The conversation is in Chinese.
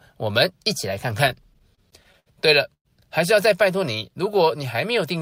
我们一起来看看。对了，还是要再拜托你，如果你还没有订